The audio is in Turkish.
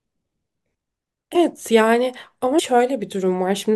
Evet yani ama şöyle bir durum var. Şimdi